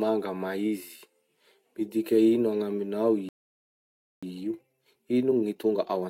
manga maizy. Midika ino gn'aminao io? Ino gny tonga